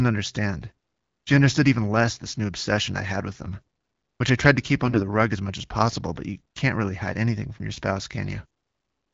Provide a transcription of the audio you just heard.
understand. She understood even less this new obsession I had with them, which I tried to keep under the rug as much as possible, but you can't really hide anything from your spouse, can you?